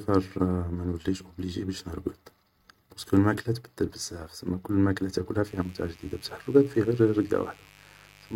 مانوليش اوبليجي باش نرقد, بارسكو ماكلة تتبدل بزاف, سما كل ماكلة تاكلها فيها متعة جديدة, بصح الرقاد فيه غي رقدة وحدة,